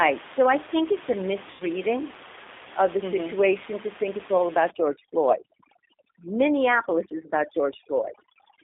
Right. So I think it's a misreading of the mm-hmm. situation to think it's all about George Floyd. Minneapolis is about George Floyd.